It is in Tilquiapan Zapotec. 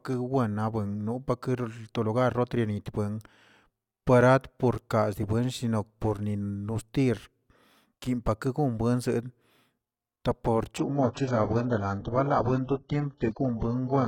siempakenienabuen no paker xitolugar notrienit buen parat por kazi buen sino pornin nostir kim pakegon buen toporchi mod labuen delant baalabuen tutiemptki gom buen buen,